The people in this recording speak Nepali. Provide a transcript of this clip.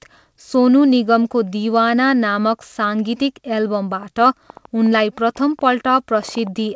सोनू निगमको 'दीवाना' नामक साङ्गीतिक एल्बमबाट उनलाई प्रथमपल्ट प्रसिद्धि आयो।